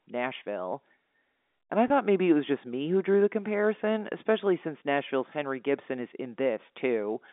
Nashville. And I thought maybe it was just me who drew the comparison, especially since Nashville's Henry Gibson is in this, too,